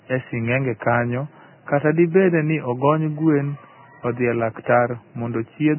e sing'enge kanyo kata dibede ni ogony gwen odhi e laktar mondo othiedhgi